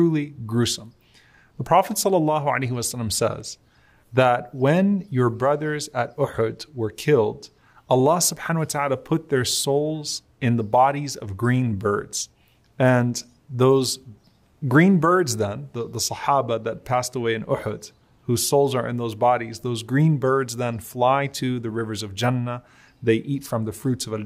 truly gruesome. The Prophet wasallam says that when your brothers at Uhud were killed, Allah subhanahu wa ta'ala put their souls in the bodies of green birds. And those green birds then, the, the Sahaba that passed away in Uhud, whose souls are in those bodies. Those green birds then fly to the rivers of Jannah. They eat from the fruits of Al